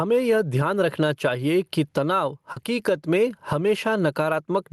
हमें यह ध्यान रखना चाहिए कि तनाव हक़ीक़त में हमेशा नकारात्मक